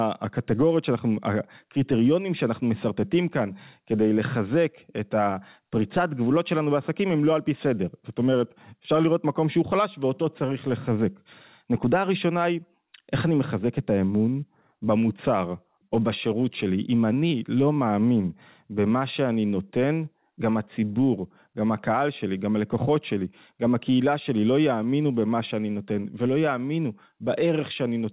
הקטגוריות שאנחנו, הקריטריונים שאנחנו משרטטים כאן כדי לחזק את הפריצת גבולות שלנו בעסקים הם לא על פי סדר. זאת אומרת, אפשר לראות מקום שהוא חלש ואותו צריך לחזק. נקודה הראשונה היא, איך אני מחזק את האמון במוצר, או בשירות שלי. אם אני לא מאמין במה שאני נותן, גם הציבור, גם הקהל שלי, גם הלקוחות שלי, גם הקהילה שלי לא יאמינו במה שאני נותן ולא יאמינו בערך שאני